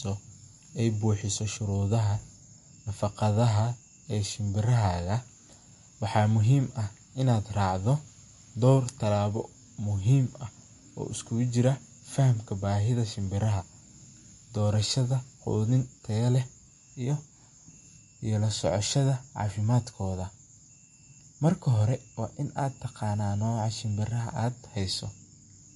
nafaqadaha shinbiraha, raac tilaabo muhiim ah, dorashada mid tayo leh, iyo cafimaadkooda,